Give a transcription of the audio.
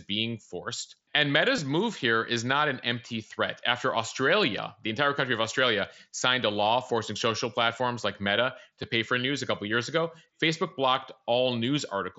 being forced. And Meta's move here is not an empty threat. After Australia, the entire country of Australia, signed a law forcing social platforms like Meta to pay for news a couple years ago, Facebook blocked all news articles